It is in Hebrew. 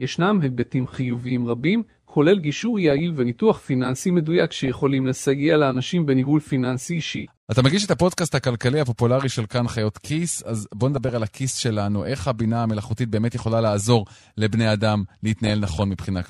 ישנם היבטים חיוביים רבים, כולל גישור יעיל וניתוח פיננסי מדויק שיכולים לסייע לאנשים בניהול פיננסי אישי. אתה מגיש את הפודקאסט הכלכלי הפופולרי של כאן חיות כיס, אז בוא נדבר על הכיס שלנו, איך הבינה המלאכותית באמת יכולה לעזור לבני אדם להתנהל נכון מבחינה